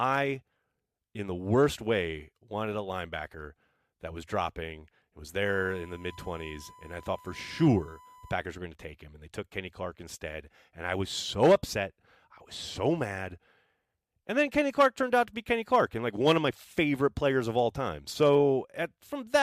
I, in the worst way, wanted a linebacker that was dropping. It was there in the mid 20s, and I thought for sure the Packers were going to take him, and they took Kenny Clark instead. And I was so upset. I was so mad. And then Kenny Clark turned out to be Kenny Clark and like one of my favorite players of all time. So at, from that